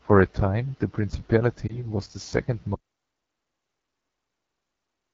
For a time the principality was the second most